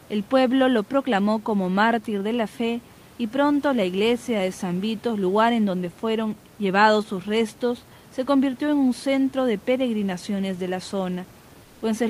El pueblo lo proclamó como mártir de la fe y pronto la iglesia de San Vito, lugar en donde fueron llevados sus restos, se convirtió en un centro de peregrinaciones de la zona.